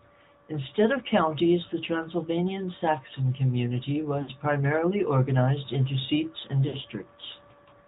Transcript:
Instead of counties, the Transylvanian Saxon community was primarily organized into seats and districts.